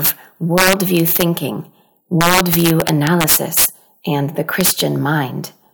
worldview thinking, worldview analysis and the Christian mind.